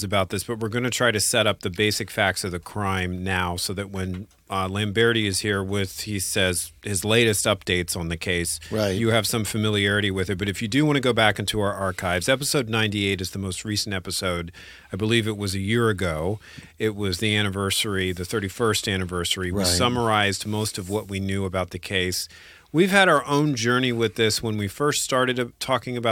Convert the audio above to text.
about this, but we're going to try to set up the basic facts of the crime now, so that when uh, Lamberti is here with, he says his latest updates on the case. Right. You have some familiarity with it, but if you do want to go back into our archives, episode ninety-eight is the most recent episode. I believe it was a year ago. It was the anniversary, the thirty-first anniversary. Right. We summarized most of what we knew about the case. We've had our own journey with this. When we first started talking about